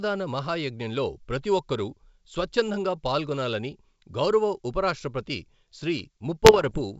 మహాయజ్ఞంలో ప్రతి ఒక్కరూ స్వచ్ఛందంగా పాల్గొనాలని గౌరవ ఉపరాష్ట్రపతి శ్రీ ముప్పవరపు